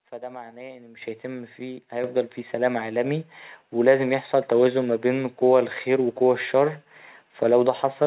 فا ده معناه إن مش هيتم فيه هيفضل فيه سلام عالمي ولازم يحصل توازن ما بين قوى الخير وقوى الشر فا لو ده حصل